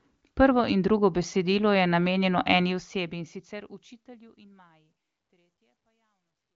Prvo in drugo besedilo je namenjeno eni osebi, in sicer učitelju in Maji, tretje pa javnosti,